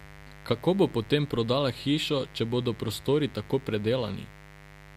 Kako bo potem prodala hišo, če bodo prostori tako predelani?